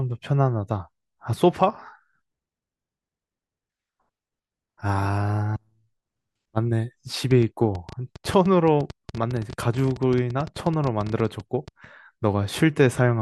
더 편안하다. 아, 소파? 아, 맞네. 집에 있고. 천으로, 맞네. 가죽이나 천으로 만들어졌고, 너가 쉴 때